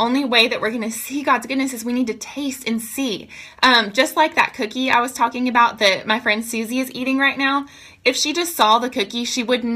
only way that we're going to see God's goodness is we need to taste and see. Um, just like that cookie I was talking about that my friend Susie is eating right now, if she just saw the cookie, she wouldn't